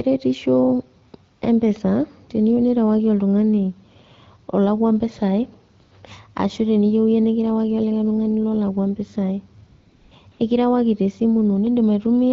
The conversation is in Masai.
Ekeretishoo empesa teniyou nirewaki oltung'ani olakua mpesai ashu teniyou iyie nikirewaki olikai tung'ani lolakua mpisai. Eikirewaki tesimu ino nindim aitumia